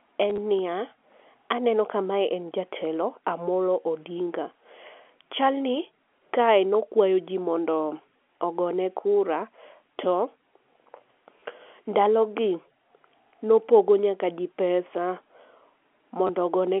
en ni ya. Aneno ka ma en jatelo Amollo Odinga. Chalni kae ne okwayo ji mondo ogo ne kura. To ndalo gi chal ni ne opogo nyaka ji pesa mondo ogo ne